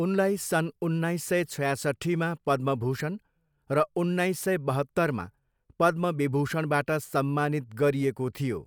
उनलाई सन् उन्नाइस सय छ्यासट्ठीमा पद्मभूषण र उन्नाइस सय बहत्तरमा पद्मविभूषणबाट सम्मानित गरिएको थियो।